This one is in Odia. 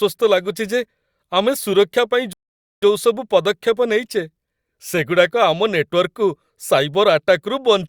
ଆଶ୍ୱସ୍ତ ଲାଗୁଚି ଯେ ଆମେ ସୁରକ୍ଷା ପାଇଁ ଯୋଉସବୁ ପଦକ୍ଷେପ ନେଇଚେ, ସେଗୁଡ଼ାକ ଆମ ନେଟୱର୍କକୁ ସାଇବର ଆଟାକରୁ